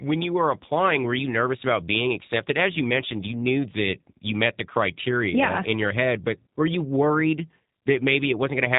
When you were applying, were you nervous about being accepted? As you mentioned, you knew that you met the criteria yeah. in your head, but were you worried? That maybe it wasn't going to